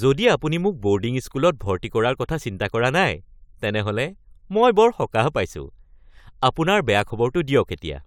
যদি আপুনি মোক ব’ৰ্ডিং স্কুলত ভৰ্তি কৰাৰ কথা চিন্তা কৰা নাই, তেনেহ’লে মই বৰ সকাহ পাইছোঁ। আপোনাৰ বেয়া খবৰটো দিয়ক এতিয়া। (পুত্ৰ)